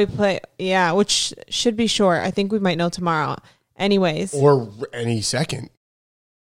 we play, yeah, which should be short. I think we might know tomorrow, anyways. Or any second, yeah. really.